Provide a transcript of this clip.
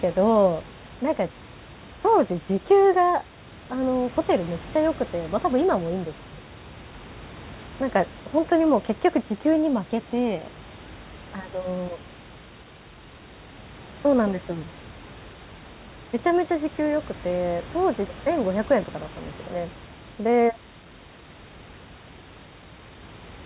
けど、なんか当時時給が、あの、ホテルめっちゃ良くて、まあ多分今もいいんですけど、なんか本当にもう結局時給に負けて、あの、そうなんですよ。めちゃめちゃ時給良くて、当時で1500円とかだったんですよね。で、